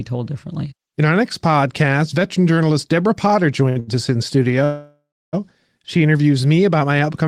told differently. In our next podcast, veteran journalist Deborah Potter joins us in studio. She interviews me about my upcoming